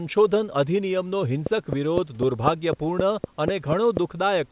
સંશોધન અધિનિયમનો હિંસક વિરોધ દુર્ભાગ્યપૂર્ણ અને ઘણો દુખદાયક